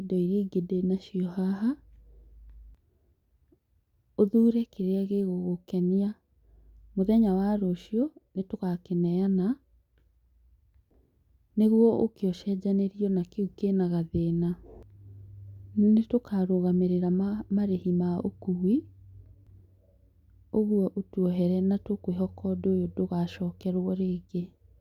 indo irĩa ingĩ ndĩnacio haha, ũthũre kĩrĩa gĩgũkenia, mũthenya wa rũcio nĩtũgakĩneyana nĩguo ũke ũcenjanĩriwo na kĩu kĩna gathĩĩna. Nĩ tũkarũgamĩrĩera marĩhi ma ũkui. Ũguo ũtuoherwe na twĩkwihoka ũndũ ũyũ ndugacokerwo rĩngĩ,